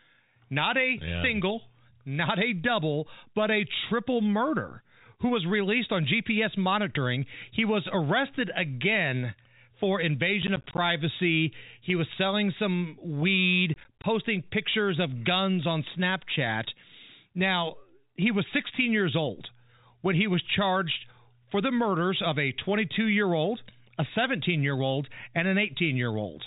Not a yeah. single, not a double, but a triple murder who was released on GPS monitoring. He was arrested again for invasion of privacy. He was selling some weed, posting pictures of guns on Snapchat. Now, he was 16 years old when he was charged for the murders of a 22 year old, a 17 year old, and an 18 year old.